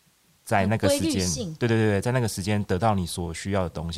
在那个时间，对对对对，在那个时间得到你所需要的东西。